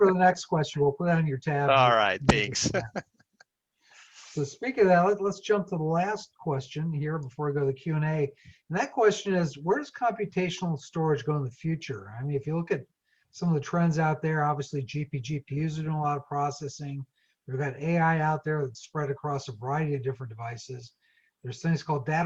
for the next question. We'll put it on your tab. All right, thanks. so speaking of that, let, us jump to the last question here before we go to the Q and A. And that question is, where does computational storage go in the future? I mean, if you look at some of the trends out there, obviously GP GPUs are doing a lot of processing. We've got AI out there that's spread across a variety of different devices there's things called data